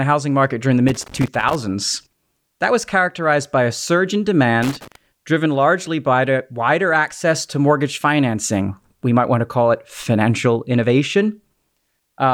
housing market during the mid 2000s that was characterized by a surge in demand driven largely by wider access to mortgage financing. We might want to call it financial innovation. Um,